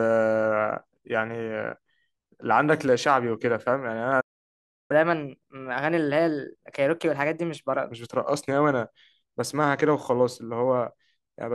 يعني اللي عندك لا شعبي وكده فاهم يعني انا دايما م- اغاني اللي هي الكايروكي والحاجات دي مش برا مش بترقصني قوي انا بسمعها كده وخلاص اللي هو يعني